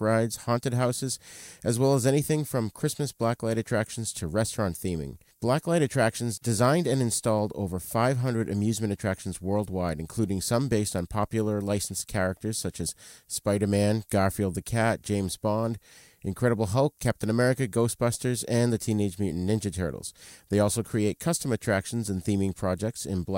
rides, haunted houses, as well as anything from Christmas blacklight attractions to restaurant theming. Blacklight Attractions designed and installed over 500 amusement attractions worldwide, including some based on popular licensed characters such as Spider Man, Garfield the Cat, James Bond, Incredible Hulk, Captain America, Ghostbusters, and the Teenage Mutant Ninja Turtles. They also create custom attractions and theming projects in